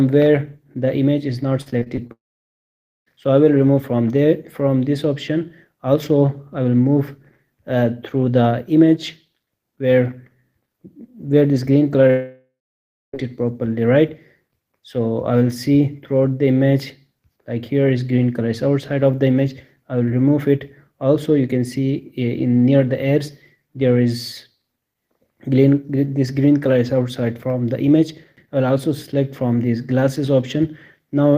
where the image is not selected so i will remove from there from this option also i will move uh, through the image where where this green color selected properly right so i will see throughout the image like here is green color is outside of the image i will remove it also you can see eh, in near the edge there is green this green color is outside from the image i'll also select from this glasses option now